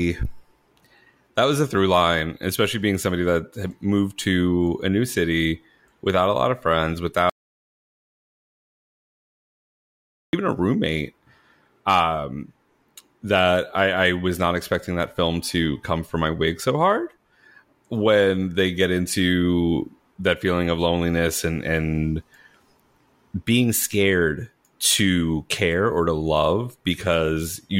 that was a through line, especially being somebody that moved to a new city without a lot of friends, without even a roommate. Um, that I, I was not expecting that film to come for my wig so hard. When they get into that feeling of loneliness and and being scared to care or to love because you